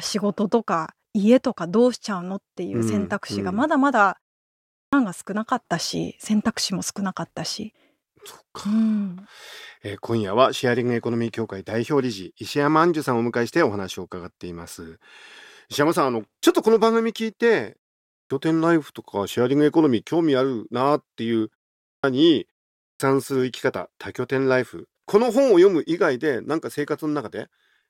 仕事とか家とかどうしちゃうのっていう選択肢がまだまだーンが少なかったし選択肢も少なかったし。そか、うんえー、今夜はシェアリングエコノミー協会代表理事石山安樹さんをお迎えしてお話を伺っています石山さんあのちょっとこの番組聞いて拠点ライフとかシェアリングエコノミー興味あるなっていうに散する生き方多拠点ライフこの本を読む以外でなんか生活の中で